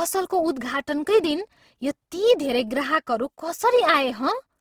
पसलको उद्धाटनकै दिन यति धेरै ग्राहकहरू कसरी आए हँ?